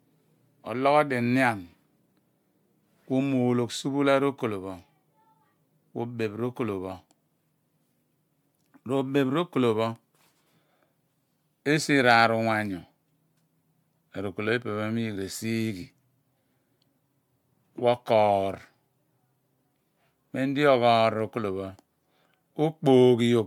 ologhodi gogh nian omuul olo pho robeph rokolo pho esi iraar uwanyu arokolo pho ipe me mughre siighi ku okoor mem di oghoor rokolo pho ku okpooghi gogh.